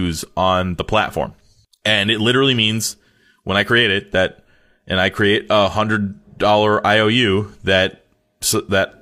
on the platform. And it literally means when I create it that and I create a $100 IOU that so that